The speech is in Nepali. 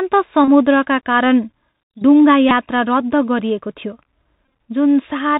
समुद्रका कारण डुङ्गा यात्रा रद्द गरिएको थियो, जुन सारै